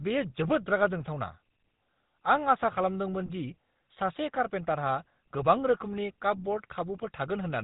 बेयो जोबोद रागा जोंथावना! आं आसा खालामदोंमोन दि सासे कारपेन्टारहा गोबां रोखोमनि कापब'र्ड खाबुफोर थागोन होन्नानै।